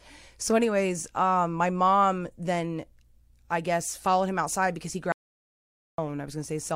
So, anyways, um, my mom then, I guess, followed him outside because he grabbed phone. I was going to say cell